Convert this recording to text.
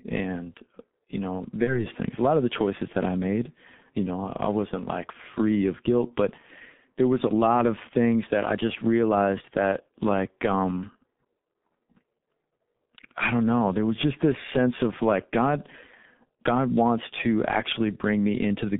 and, you know, various things. A lot of the choices that I made, you know, I wasn't like free of guilt, but there was a lot of things that I just realized that like, um, I don't know. There was just this sense of like God, God wants to actually bring me into the